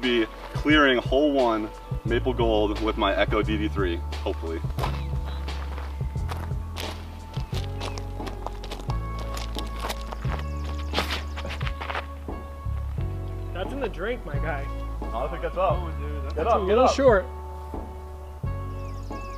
be clearing hole one maple gold with my Echo DD3, hopefully. That's in the drink, my guy. I think that's up. Oh, dude, that's, that's up, a little short.